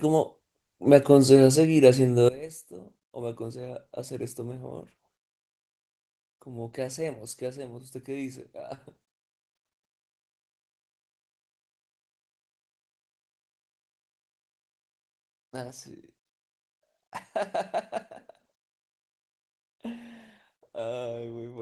como, ¿me aconseja seguir haciendo esto? ¿O me aconseja hacer esto mejor? Como, ¿qué hacemos? ¿Qué hacemos? ¿Usted qué dice? Ah, ah, sí. Ay, muy